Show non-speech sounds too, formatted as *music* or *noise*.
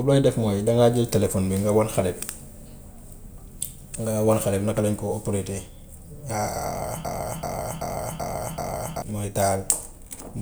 koy def mooy dangaa jël téléphone bi nga wan xale bi, nga wan xale bi naka lañ ko ampullate *hesitation* *noise* mooy taal *noise*